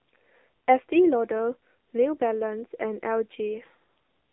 Estee Lauder New Balance and L G